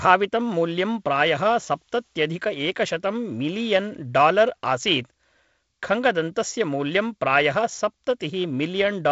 विभावितं मूल्यं प्रायः सप्तत्यधिकएकशतं मिलीयन् डालर् आसीत् खङ्गदन्तस्य मूल्यं प्रायः सप्ततिः मिलीयन्